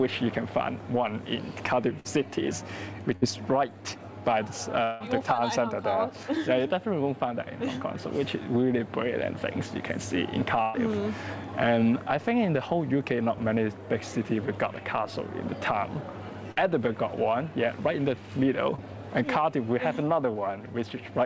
wish you can find one in Cardiff cities, which is right by this, um, the town center there. yeah, you definitely won't find that in Hong Kong, so which is really brilliant things you can see in Cardiff. Mm. And I think in the whole UK, not many big cities have got a castle in the town. Edinburgh got one, yeah, right in the middle, and Cardiff, we have another one, which is right